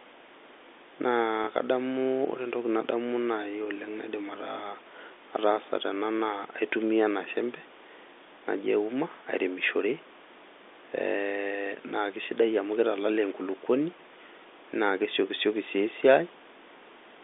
. Naa kadamu naji oleng naidim ataa ataasa tena naa aitumia ena shembe naji euma airemishore ,ee naa kisidai amu kitalala enkulukuoni naa kesioki sioki sii esiai